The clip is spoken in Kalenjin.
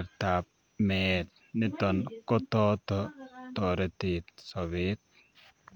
ab met niton kotot kotoret sobeet